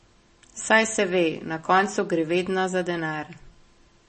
Saj se ve, na koncu gre vedno za denar...